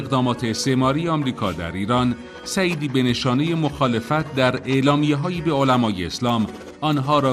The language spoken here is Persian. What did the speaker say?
اقدامات استعماری آمریکا در ایران سعیدی به نشانه مخالفت در اعلامیه به علمای اسلام آنها را